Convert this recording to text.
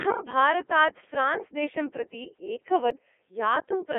अहं भारतात् ऴ्रान्स् देशं प्रति एकवर्षं यातुं